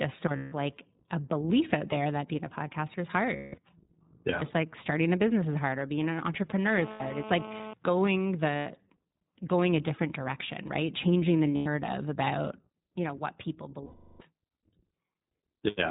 just sort like a belief out there that being a podcaster is hard. Yeah. Just like starting a business is hard or being an entrepreneur is hard. It's like going the going a different direction, right? Changing the narrative about, you know, what people believe. Yeah.